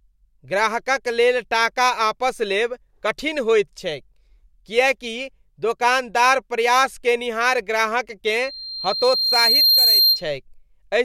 ग्राहकक लेल टाका आपस लेब कठिन होइत छैक किएकि दोकानदार प्रयास केनिहार ग्राहककेँ हतोत्साहित करैत छैक।